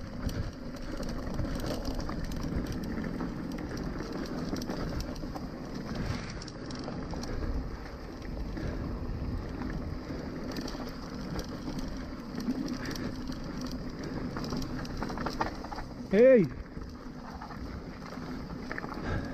Hey!